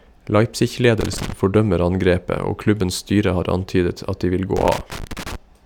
Leipzig-ledelsen fordømmer angrepet og klubbens styre har antydet at de vil gå av.